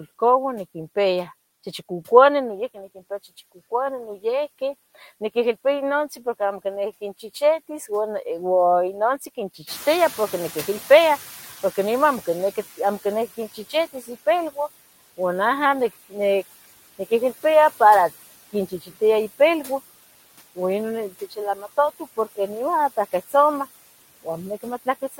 noyulcauah niquimpia, chichicuconeh noyihqui niquimpia chichicoconeh noyehqui, niquehilpia inontzin porque amo quinequi quinchichitis ua, ua inantzi quinchichitia porque niquehilpia porque nima amo quinic amo quinequi quinchichites ipilua, ua naha nic niquehilpia para quinchichitia ipilua, ua ino chichilamatuto porque nima matlaquihtzoma, ua amo nicniqui matlaquihtzoma